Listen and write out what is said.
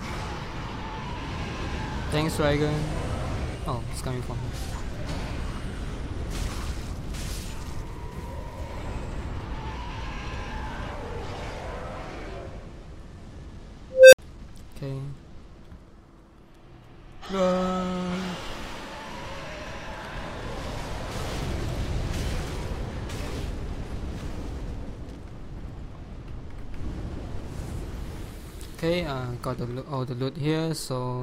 Thanks, Dragon. Oh, it's coming from here. Okay. Run! okay uh, got the all the loot here so